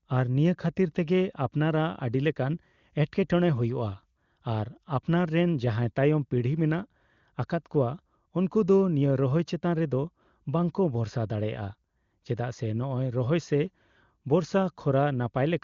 ᱟᱨ ᱱᱤᱭᱟᱹ ᱠᱷᱟᱹᱛᱤᱨ ᱛᱮᱜᱮ ᱟᱯᱱᱟᱨᱟᱜ ᱟᱰᱤᱞᱮᱠᱟᱱ ᱮᱴᱠᱮᱴᱚᱲᱮ ᱦᱳᱭᱳᱜᱼᱟ ᱾ ᱟᱨ ᱟᱯᱱᱟᱨ ᱨᱮᱱ ᱡᱟᱦᱟᱸᱭ ᱛᱟᱭᱚᱢ ᱯᱤᱲᱦᱤ ᱢᱮᱱᱟᱜ ᱟᱠᱟᱫ ᱠᱚᱣᱟ ᱩᱱᱠᱩ ᱫᱚ ᱱᱤᱭᱟᱹ ᱨᱚᱦᱚᱭ ᱪᱮᱛᱟᱱ ᱨᱮ ᱫᱚ ᱵᱟᱠᱚ ᱵᱷᱚᱨᱥᱟ ᱫᱟᱲᱮᱭᱟᱜᱼᱟ ᱾ ᱪᱮᱫᱟᱜ ᱥᱮ ᱱᱚᱜᱼᱚᱭ ᱨᱚᱦᱚᱭ ᱥᱮ ᱵᱚᱨᱥᱟ ᱠᱷᱚᱨᱟ ᱱᱟᱯᱟᱭᱞᱮᱠᱟ